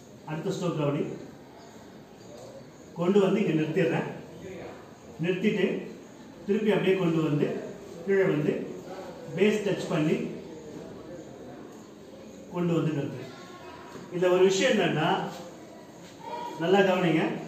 அடுத்த ஸ்டோக் கவனி கொண்டு வந்து இங்கே நிறுத்திடுறேன் நிறுத்திட்டு திருப்பி அப்படியே கொண்டு வந்து கீழே வந்து பேஸ் டச் பண்ணி கொண்டு வந்து நிறுத்துறேன் இதில் ஒரு விஷயம் என்னென்னா நல்லா கவனிங்க